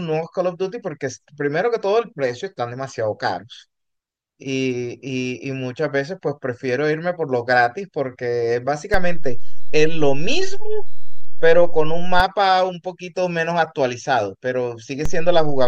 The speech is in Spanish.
nuevos Call of Duty, porque es- primero que todo el precio están demasiado caros. Y, y, y muchas veces pues prefiero irme por los gratis, porque es básicamente es lo mismo, pero con un mapa un poquito menos actualizado, pero sigue siendo la